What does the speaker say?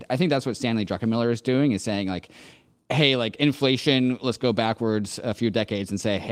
I think that's what Stanley Druckenmiller is doing is saying like, hey, like inflation, let's go backwards a few decades and say, hey,